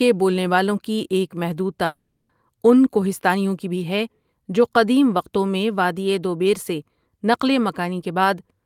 کے بولنے والوں کی ایک محدود ان کوہستانیوں کی بھی ہے جو قدیم وقتوں میں وادی دوبیر سے نقل مکانی کے بعد